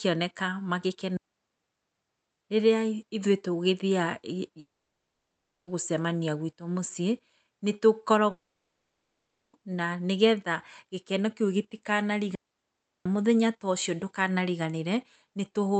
nĩmarakĩoneka magĩkenete Rĩrĩa ithuĩ tũgĩthiaga tũgũcemania gwitũ mũciĩ nĩ tũkoragwo na nĩgetha gĩkeno kĩu gĩtikanariganĩre mũthenya ta ũcio ndũkanariganĩre, nĩ